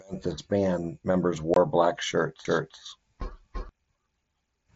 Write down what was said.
this ban, members wore black shirts.